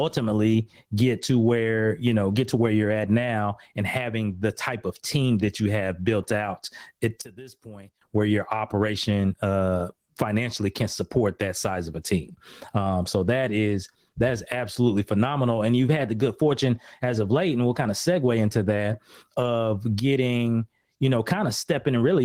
ultimately get to where you know get to where you're at now and having the type of team that you have built out it, to this point where your operation uh, financially can support that size of a team um, so that is that's absolutely phenomenal and you've had the good fortune as of late and we'll kind of segue into that of getting you know, kind of stepping really